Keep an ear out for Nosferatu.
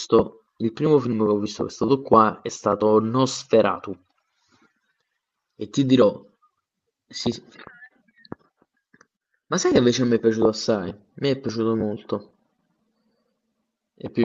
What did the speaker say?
visto, il primo film che ho visto che è stato qua è stato Nosferatu e ti dirò, sì, sì. ma sai che invece mi è piaciuto assai? Mi è piaciuto molto, è